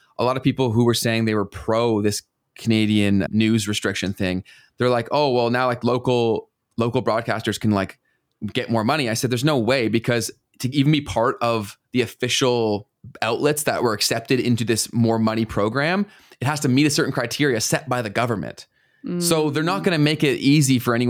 a lot of people who were saying they were pro this Canadian news restriction thing, they're like, "Oh, well now like local local broadcasters can like get more money." I said there's no way because to even be part of the official outlets that were accepted into this more money program, it has to meet a certain criteria set by the government. Mm-hmm. So mm. they're not going to make it easy for anyone